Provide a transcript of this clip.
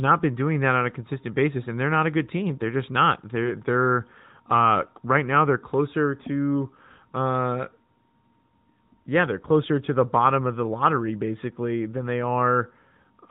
not been doing that on a consistent basis, and they're not a good team. They're just not. They're they're uh, right now they're closer to. Uh, yeah, they're closer to the bottom of the lottery basically than they are